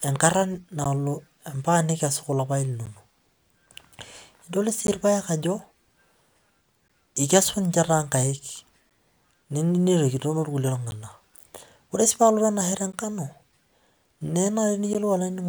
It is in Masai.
enkata nalo ambaka pikes kulo paek linonok nadol irpaek ajo ikes tonkaik ore si palotu enaalo enkano enare piyiolou olaininingoni